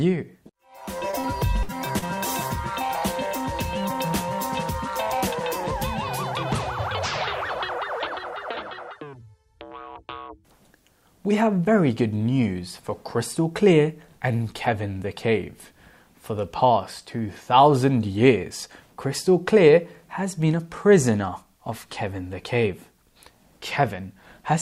you? We have very good news for Crystal Clear and Kevin the Cave. For the past 2,000 years, crystal clear, has been a prisoner of Kevin the Cave. Kevin has